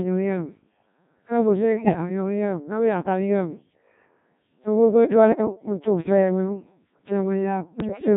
yob ri yarim kagembo swi ki ya taar di yarim to wo bwe duwale mu suk swai mwe ya kwi sui bi